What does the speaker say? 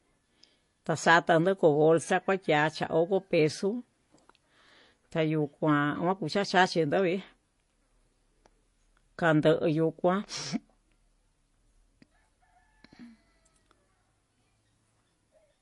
taxatanu kuu bolsa, oyiacha oko peso ta yuu kuan oxhaxi yo'o vee kandoyo kuán